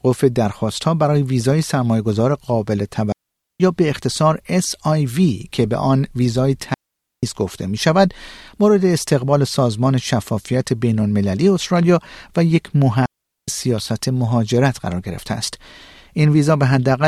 درخواست ها برای ویزای سرمایهگذار قابل توجه یا به اختصار SIV که به آن ویزای طلایی نیز گفته می شود مورد استقبال سازمان شفافیت بین المللی استرالیا و یک محقق سیاست مهاجرت قرار گرفته است این ویزا به حداقل